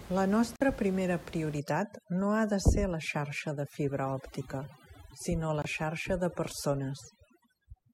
La nostra primera prioritat no ha de ser la xarxa de fibra òptica, sinó xarxa de persones.